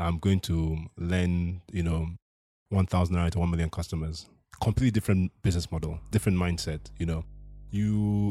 I'm going to lend, you know, 1,000 naira to 1 million customers. Completely different business model, different mindset, you know. You